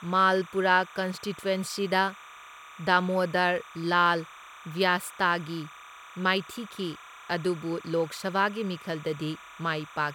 ꯃꯥꯜꯄꯨꯔꯥ ꯀꯟꯁꯇꯤꯇ꯭ꯋꯦꯟꯁꯤꯗ, ꯗꯥꯃꯣꯗꯔ ꯂꯥꯜ ꯕ꯭ꯌꯥꯁꯇꯒꯤ ꯃꯥꯏꯊꯤꯈꯤ, ꯑꯗꯨꯕꯨ ꯂꯣꯛ ꯁꯚꯥꯒꯤ ꯃꯤꯈꯜꯗꯗꯤ ꯃꯥꯏ